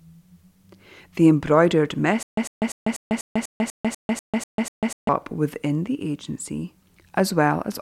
The embroidered message shop within the agency as well as